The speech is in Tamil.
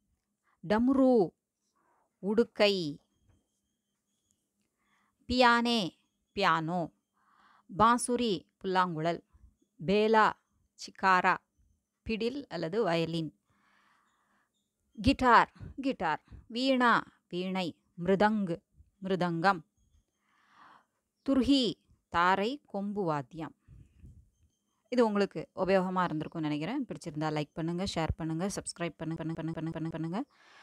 டம்ரு உடுக்கை பியானே பியானோ பாசுரி புல்லாங்குழல் பேலா சிக்காரா பிடில் அல்லது வயலின் கிட்டார் கிட்டார் வீணா வீணை மிருதங்கு மிருதங்கம் துர்கி தாரை கொம்பு வாத்தியம் இது உங்களுக்கு உபயோகமாக இருந்திருக்கும்னு நினைக்கிறேன் பிடிச்சிருந்தா லைக் பண்ணுங்கள் ஷேர் பண்ணுங்கள் சப்ஸ்கிரைப் பண்ணுங்கள்